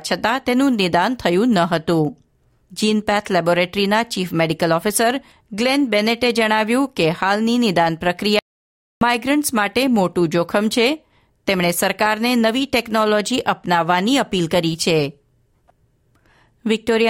છતાં તેનું નિદાન થયું ન હતું જીનપેથ લેબોરેટરીના ચીફ મેડિકલ ઓફિસર ગ્લેન બેનેટે જણાવ્યું કે હાલની નિદાન પ્રક્રિયા માઇગ્રન્ટ્સ માટે મોટું જોખમ છે તેમણે સરકારને નવી ટેકનોલોજી અપનાવવાની અપીલ કરી છે વિક્ટોરિયાની